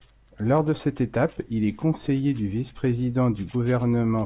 Lors de cette étape il est conseiller du vice-président du gouvernement